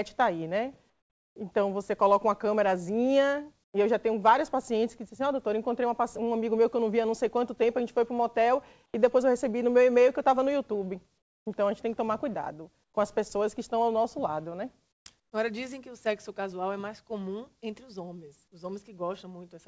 está aí, né? Então você coloca uma câmerazinha e eu já tenho vários pacientes que dizem assim, ó, oh, doutor, encontrei uma, um amigo meu que eu não via há não sei quanto tempo, a gente foi para um motel e depois eu recebi no meu e-mail que eu estava no YouTube. Então a gente tem que tomar cuidado com as pessoas que estão ao nosso lado, né? Agora, dizem que o sexo casual é mais comum entre os homens. Os homens que gostam muito dessa